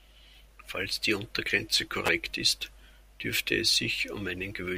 Falls die Untergrenze korrekt ist, dürfte es sich um einen